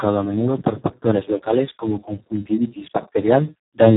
a menudo por factores locales como conjuntivitis bacterial, daños